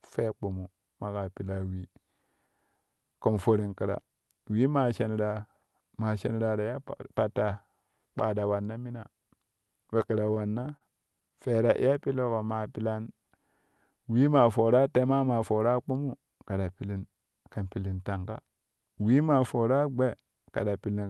fwe kpumu maƙa pilaa wee kɛn forin ƙira wee maa sheniraa maa sheniraa ta iyo patta kpaada wanna mina we ƙira wanna fwe ta iya pilƙo maa pilan wee maa foora te maa ma foora kpumu kɛ ta pilin kɛn pilin tango wee maa foora gbe kɛ ta pilin